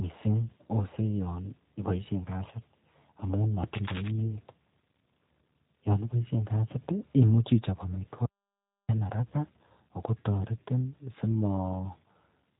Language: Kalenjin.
mising akoyanibaishen kasit amun matindoi iyet akoyanibaishen kasit komuche ichop amitwagik en haraka akotaretin